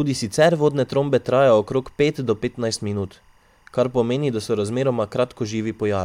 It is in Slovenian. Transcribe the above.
Tudi sicer vodne trombe trajajo okrog pet do petnajst minut, kar pomeni, da so razmeroma kratkoživi pojavi.